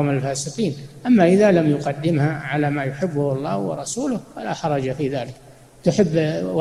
الفاسقين أما إذا لم يقدمها على ما يحبه الله ورسوله فلا حرج في ذلك تحب